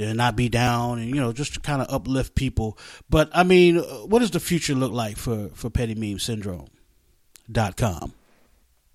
you know, not be down and you know just kind of uplift people but i mean uh, what does the future look like for for petty meme syndrome dot com